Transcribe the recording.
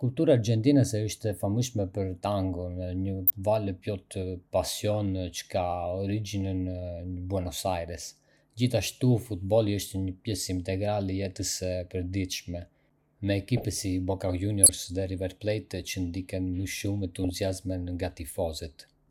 Kultura argjentinase është e famshme për tangon, një valle plot pasion që ka origjinën në Buenos Aires. Gjithashtu, futbolli është një pjesë integrale e jetës së përditshme, me ekipe si Boca Juniors dhe River Plate që ndiqen me shumë entuziazëm nga tifozët.